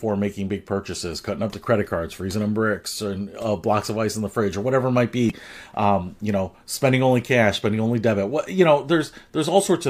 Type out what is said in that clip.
making big purchases, cutting up the credit cards, freezing them bricks, or uh, blocks of ice in the fridge, or whatever it might be. Um, you know, spending only cash, spending only debit. What you know, there's there's all sorts